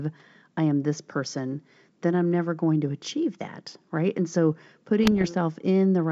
I am this person, then I'm never going to achieve that, right? And so putting mm-hmm. yourself in the right